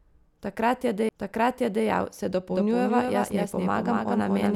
Takrat je dejal: "Se dopolnjujeva, jaz njej pomagam, ona meni,